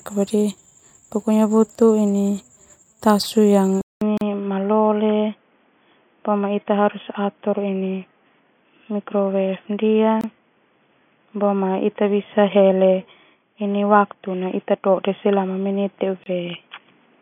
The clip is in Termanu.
butuh tasu malole ita harus atur microwave ita hele waktu selama menit baube.